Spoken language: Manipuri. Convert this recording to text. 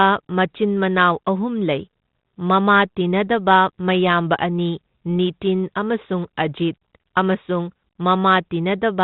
ꯃꯆꯤꯟ ꯃꯅꯥꯎ ꯑꯍꯨꯝ ꯂꯩ, ꯃꯃꯥ ꯇꯤꯟꯅꯗꯕ ꯃꯌꯥꯝꯕ ꯑꯅꯤ ꯅꯤꯇꯤꯟ ꯑꯃꯁꯨꯡ ꯑꯖꯤꯠ, ꯑꯃꯁꯨꯡ ꯃꯃꯥ ꯇꯤꯟꯅꯗꯕ